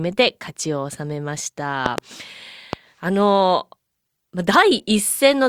めて勝ちを収めました。あの、第一戦の